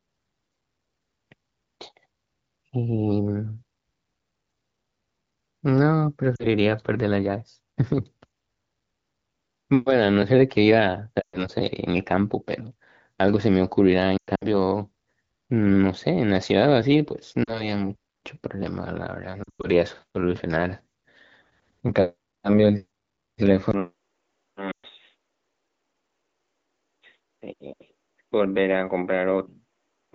Sí. No, preferiría perder las llaves. Bueno, a no ser de que viva, tal sé, en el campo, pero algo se me ocurrirá. En cambio, no sé, en la ciudad o así, pues no mucho problema, la verdad. Lo podría solucionar. En ca- cambio, el teléfono, no sé, volver a comprar otro